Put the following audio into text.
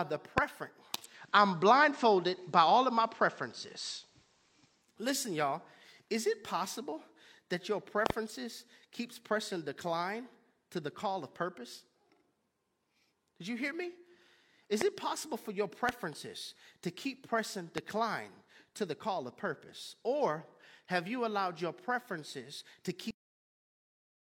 the preference. I'm blindfolded by all of my preferences. Listen, y'all, is it possible that your preferences keeps pressing decline to the call of purpose? Did you hear me? Is it possible for your preferences to keep pressing decline to the call of purpose? Or have you allowed your preferences to keep